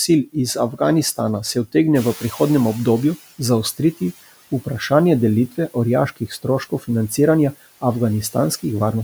sil iz Afganistana se utegne v prihodnjem obdobju zaostriti vprašanje delitve orjaških stroškov financiranja afganistanskih